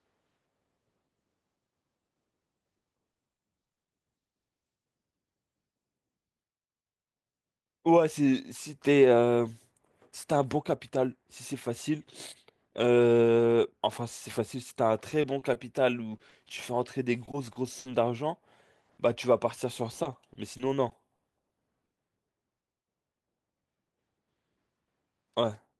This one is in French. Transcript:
ouais si si t'es euh, si t'as un bon capital si c'est facile euh, enfin si c'est facile si t'as un très bon capital où tu fais entrer des grosses grosses sommes d'argent bah tu vas partir sur ça mais sinon non ouais